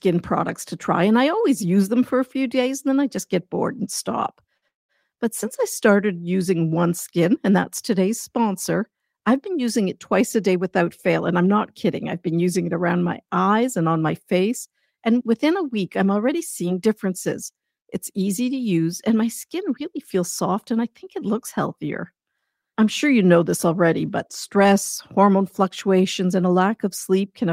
skin products to try, and I always use them for a few days and then I just get bored and stop. But since I started using One Skin, and that's today's sponsor, I've been using it twice a day without fail, and I'm not kidding. I've been using it around my eyes and on my face, and within a week, I'm already seeing differences. It's easy to use, and my skin really feels soft, and I think it looks healthier. I'm sure you know this already, but stress, hormone fluctuations, and a lack of sleep can